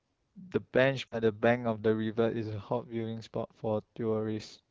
the bench the bank of the river is A hot viewing spot for tourists